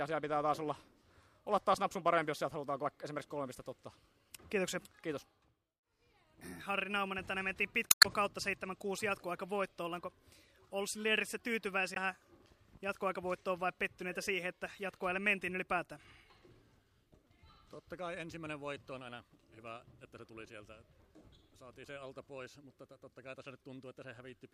ja siellä pitää taas olla, olla taas napsun parempi, jos sieltä halutaan vaikka esimerkiksi kolmista totta. Kiitoksia. Kiitos. Harri Naumanen, tänään mentiin pitkän kaavon kautta 7-6 jatkoaika voitto. Ollaanko Ols Lerissä tyytyväisiä tähän jatkoaikavoittoon vai pettyneitä siihen, että jatkoajalle mentiin ylipäätään? Totta kai ensimmäinen voitto on aina hyvä, että se tuli sieltä. Saatiin se alta pois, mutta totta kai tässä nyt tuntuu, että se hävitti